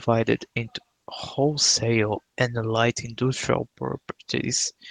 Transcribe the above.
into wholesale and light industrial properties.